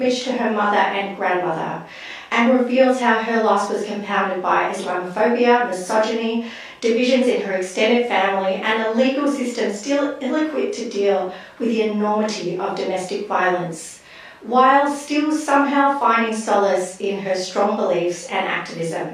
to her mother and grandmother and reveals how her loss was compounded by Islamophobia, misogyny, divisions in her extended family, and a legal system still ill equipped to deal with the enormity of domestic violence, while still somehow finding solace in her strong beliefs and activism.